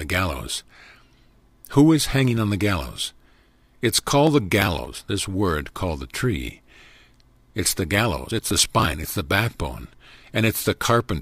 gallows. Who is hanging on the gallows? It's called the gallows, this word called the tree. It's the gallows, it's the spine, it's the backbone, and it's the carpenter,